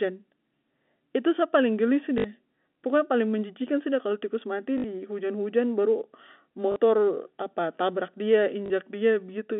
hujan itu sa paling geli sudah pokonya paling menjijikan sudah kalo tikus mati di hujan hujan baru motor apa tabrak dia injak dia begitu